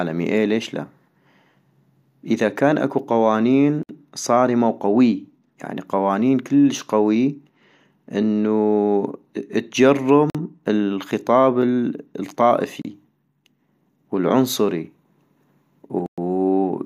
العالمي اي ليش لأ - اذا كان اكو قوانين صارمة وقوي ، يعني قوانين كلش قوي انو تجرم الخطاب الطائفي والعنصري وو